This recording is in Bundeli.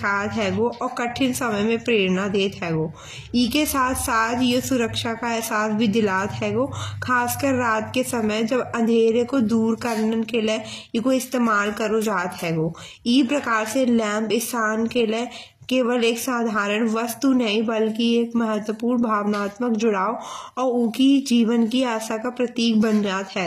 दिखाता है। और कठिन समय में प्रेरणा देता है। इसके साथ-साथ यह सुरक्षा का अहसास भी दिलाता है, ख़ासकर रात के समय जब अंधेरे को दूर करने के लिए इसका इस्तेमाल किया जाता है। इस प्रकार से लैंप इंसान के लिए केवल साधारण वस्तु नहीं, बल्कि एक महत्वपूर्ण भावनात्मक जुड़ाव और उनके जीवन की आशा का प्रतीक बन जाता